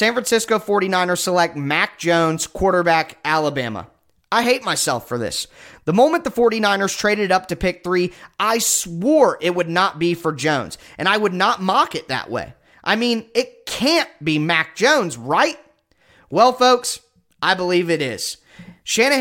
San Francisco 49ers select Mac Jones, quarterback, Alabama. I hate myself for this. The moment the 49ers traded up to pick three, I swore it would not be for Jones, and I would not mock it that way. I mean, it can't be Mac Jones, right? Well, folks, I believe it is. Shanahan